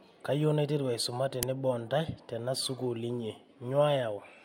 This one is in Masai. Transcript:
kayieu naiteru aisuma tenebo o ntae tenaa sukuul inyi, nyoo ayau